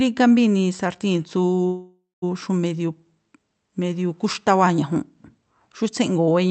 rígá mbá inii sartíi̱n tsú xú medio, medio kúxtá wáa̱ ñajuunꞌ, tsú tséꞌngo̱o̱ wéñuuꞌ